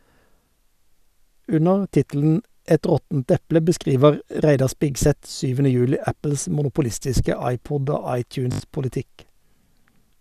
Under tittelen "Et råttent eple" beskriver Reidar Spigseth 7. juli Apples monopolistiske iPod- og iTunes-politikk.